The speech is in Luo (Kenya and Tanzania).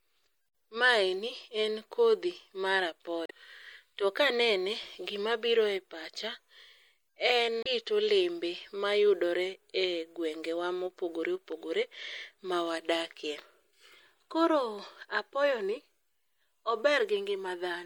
Maeni en kodhi mar apoyo to kanene gimabiro e pacha en kit olembe mayudore e gwengewa mopogore opogore mawadakie. Koro apoyoni ober gi ngima dhano